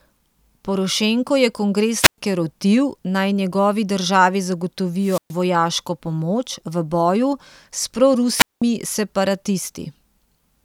Porošenko je kongresnike rotil, naj njegovi državi zagotovijo vojaško pomoč v boju s proruskimi separatisti.